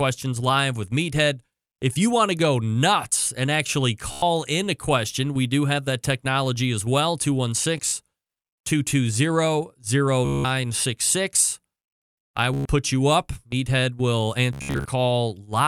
questions live with Meathead. If you want to go nuts and actually call in a question, we do have that technology as well 216 220 0966. I will put you up. Meathead will answer your call